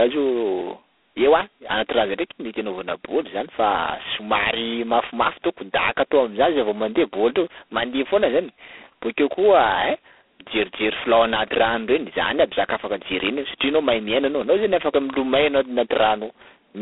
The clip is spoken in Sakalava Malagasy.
zao eoa anaty rano zany ndraiky mety anaovana bôly zany fa somary mafimafy taoko daka atao am'zany zay vao mandeha bôly io mandeha foana zany, bôkeo koa aay! mijerijery filao anaty rano reny zany aby zaka afaka jerena eo satria anao mahay miaina anao, anao zeny afaka milomay anao anaty rano ao,